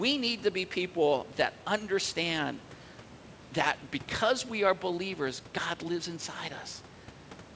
We need to be people that understand that because we are believers, God lives inside us.